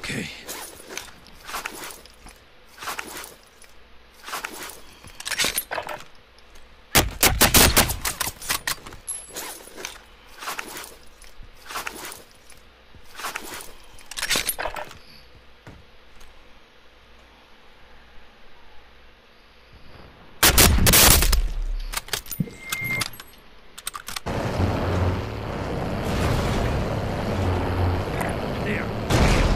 Okay.